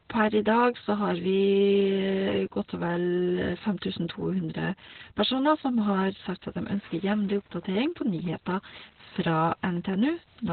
per i dag så har vi godt og vel fem tusen to hundre personer som har sagt at dem ønsker jevnlig oppdatering på nyheter fra NTNU når